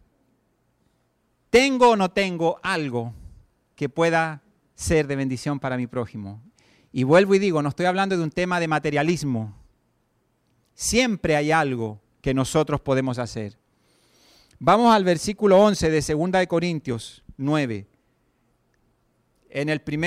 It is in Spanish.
¿Tengo o no tengo algo que pueda ser de bendición para mi prójimo? Y vuelvo y digo, no estoy hablando de un tema de materialismo. Siempre hay algo que nosotros podemos hacer. Vamos al versículo 11 de 2 de Corintios 9. En el